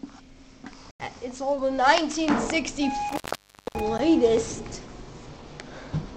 Uh, it's all the 1964 latest.